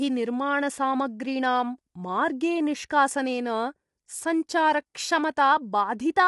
निर्माणसामग्रीणां मार्गे निष्कासनेन, सञ्चारक्षमता बाधिता